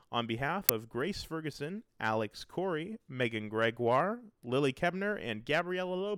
On behalf of Grace Ferguson, Alex Corey, Megan Gregoire, Lily Kebner, and Gabriela